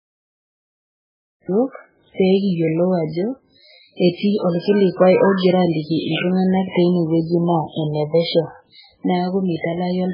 iyiok, ajo etii olkilikwai ogira aliki iltung'ana teine wueji naa ene pesho neaku meitalaki